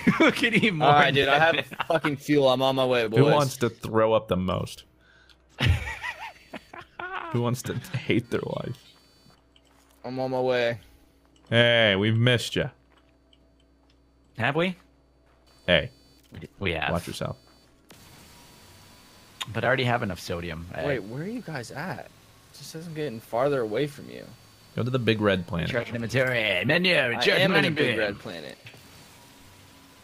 Look at him, more? All right, dude, I have fucking fuel. I'm on my way, boys. Who wants to throw up the most? who wants to hate their life? I'm on my way. Hey, we've missed you. Have we? Hey. We have. Watch yourself. But I already have enough sodium. Wait, I... where are you guys at? It just does not getting farther away from you. Go to the big red planet. Charging inventory. Menu. Recharge I am mining in the big beam. red planet.